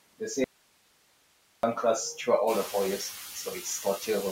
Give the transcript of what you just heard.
the same tongue class throughout all the four years so it's torture for